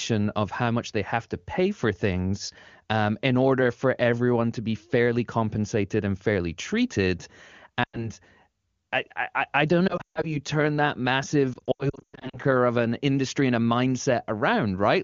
of how much they have to pay for things um, in order for everyone to be fairly compensated and fairly treated. And I, I, don't know how you turn that massive oil tanker of an industry and a mindset around, right?